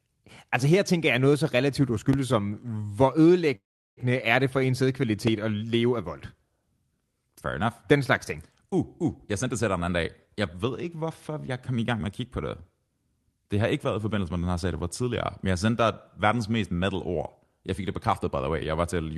altså her tænker jeg noget så relativt uskyldigt som, hvor ødelæggende er det for ens sædkvalitet at leve af vold? Fair enough. Den slags ting. Uh, uh, jeg sendte det til dig en anden dag. Jeg ved ikke, hvorfor jeg kom i gang med at kigge på det. Det har ikke været i forbindelse med den her sag, det var tidligere. Men jeg sendte dig verdens mest metal-ord. Jeg fik det bekræftet, by the way. Jeg var til